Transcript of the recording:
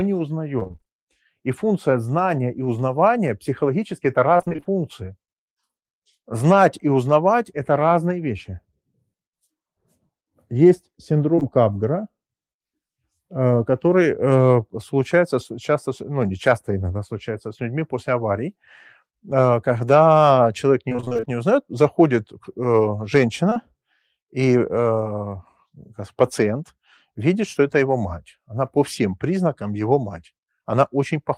не узнаем. И функция знания и узнавания психологически это разные функции. Знать и узнавать это разные вещи. Есть синдром Капгера, Э, который э, случается часто, ну не часто иногда случается с людьми после аварий, э, когда человек не узнает, не узнает, заходит женщина и пациент видит, что это его мать. Она по всем признакам его мать. Она очень